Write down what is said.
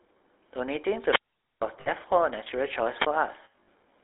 donating was therefore a natural choice for us